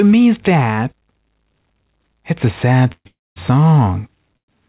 it means that it's a sad song.